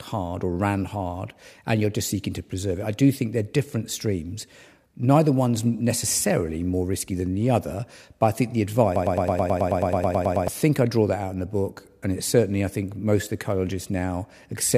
hard or ran hard and you're just seeking to preserve it, I do think they're different streams. Neither one's necessarily more risky than the other, but I think the advice think I draw that out in the book. And it's certainly, I think most ecologists now accept